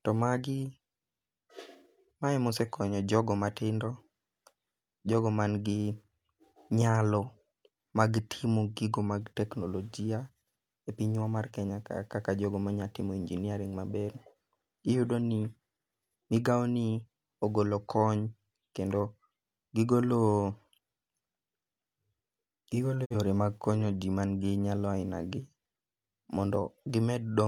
To magi, mae emosekonyo jogo matindo, jogo ,manigi nyalo mag timo gigo mag teknolojia e pinywa mar Kenya ka, kaka jogo manyalo timo engineering maber. Iyudo ni migawoni ogolo kony, kendo gigolo yore mag konyoji manigi nyalo aina gi mondo gimed